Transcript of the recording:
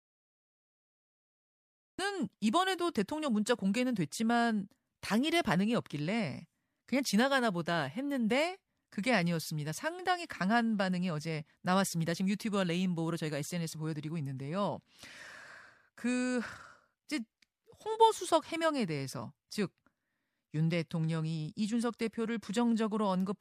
저는 이번에도 대통령 문자 공개는 됐지만 당일에 반응이 없길래 그냥 지나가나 보다 했는데 그게 아니었습니다. 상당히 강한 반응이 어제 나왔습니다. 지금 유튜브와 레인보우로 저희가 SNS 보여드리고 있는데요. 그 이제 홍보수석 해명에 대해서 즉윤 대통령이 이준석 대표를 부정적으로